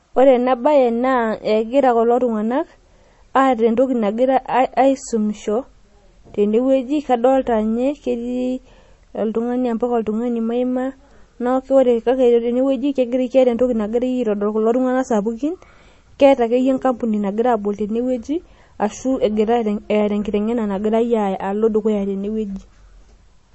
Ore ena bae naa egira kulo tung'anak eeta entoki nagira aisumisho tene weuji, kadolita ninye, ketii oltung'ani mpaka oltung'ani maima, neeku ore tene wueji keeta entoki nagirae aitodol kulo tung'anak sapukin. Keeta akeyie enkampuni nagirae aabol tene wueji, ashu eeta enkiteng'ena nagira alo dukuya tene wueji.